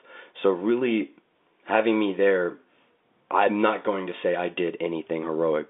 So, really, having me there, I'm not going to say I did anything heroic,